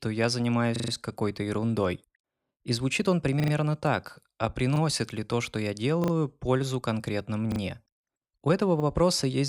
я занимаюсь какой-то ерундой. И звучит он примерно так, а приносит ли то, что я делаю, пользу конкретно мне? У этого вопроса есть